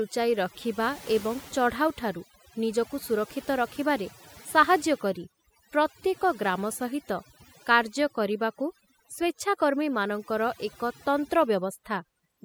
ଲୁଚାଇ ରଖିବା ଏବଂ ଚଢ଼ାଉ ଠାରୁ ନିଜକୁ ସୁରକ୍ଷିତ ରଖିବାରେ ସାହାଯ୍ୟ କରି ପ୍ରତ୍ୟେକ ଗ୍ରାମ ସହିତ କାର୍ଯ୍ୟ କରିବାକୁ ସ୍ୱେଚ୍ଛାକର୍ମୀମାନଙ୍କର ଏକ ତନ୍ତ୍ର ବ୍ୟବସ୍ଥା